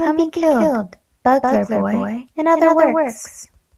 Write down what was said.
"Come and Be Killed", "Buglar Boy" and other works.